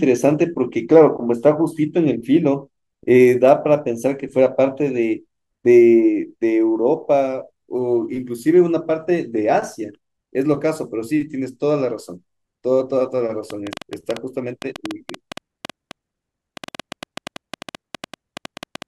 interesante porque, claro, como está justito en el filo, eh, da para pensar que fuera parte de, de, de Europa o inclusive una parte de Asia. Es lo caso, pero sí, tienes toda la razón, toda, toda, toda la razón. Es- Está justamente